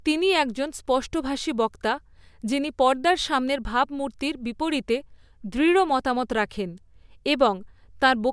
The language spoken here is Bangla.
তিনি একজন স্পষ্টভাষী বক্তা যিনি পর্দার সামনের ভাবমূর্তির বিপরীতে দৃঢ় মতামত রাখেন এবং তাঁর